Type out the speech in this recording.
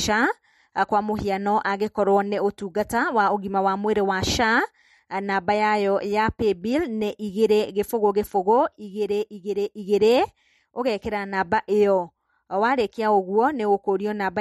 kwa mũhiano angĩkorwo nĩ ũtungata wa ũgima wa mwĩrĩ wa SHA, namba yayo ya paybill nĩ igĩrĩ, gĩbũgũ gĩbũgũ igĩrĩ igĩrĩ igĩrĩ. ũgekĩra namba ĩyo, warĩkia ũguo nĩ ũkũrio namba